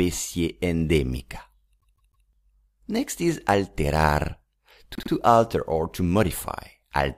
especie endémica. Next is alterar, to alter or to modify,